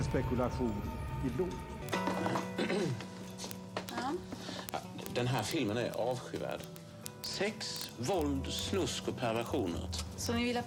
En spekulation i blod. Ja. Den här filmen är avskyvärd. Sex, våld, snusk och perversioner. Så ni vill ha